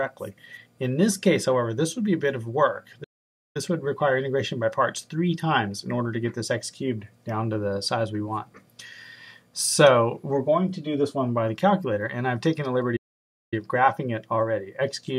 directly. In this case, however, this would be a bit of work. This would require integration by parts three times in order to get this x cubed down to the size we want. So we're going to do this one by the calculator, and I've taken the liberty of graphing it already, x cubed